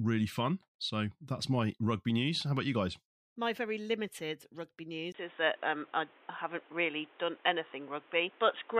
really fun. So that's my rugby news. How about you guys? My very limited rugby news is that um, I haven't really done anything rugby, but